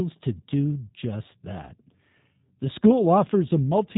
to do just that. The school offers a